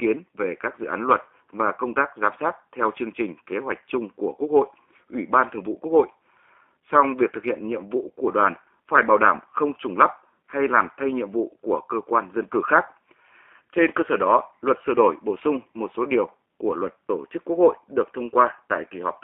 kiến về các dự án luật và công tác giám sát theo chương trình kế hoạch chung của Quốc hội, Ủy ban Thường vụ Quốc hội. Song việc thực hiện nhiệm vụ của đoàn phải bảo đảm không trùng lắp hay làm thay nhiệm vụ của cơ quan dân cử khác. Trên cơ sở đó, luật sửa đổi bổ sung một số điều của luật tổ chức Quốc hội được thông qua tại kỳ họp